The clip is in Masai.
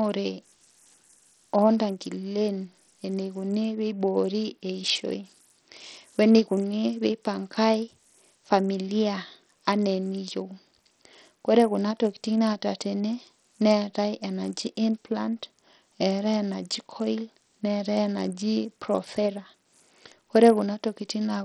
oontankilen, enikuninpeiboori eishoi. Wenikuni peipankae familia, enaa eniyieu. Ore kuna tokiting naata tene, neetae anaji in plant, eetae enaji coil, neetae enaji profera. Ore kuna tokiting naa